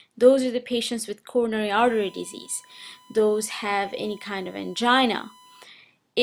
Those are the patients with coronary artery disease. Those have any kind of angina.